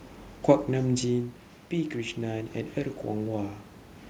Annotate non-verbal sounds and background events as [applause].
Kuak Nam Jin [noise] P Krishnan and Er Kwong Wah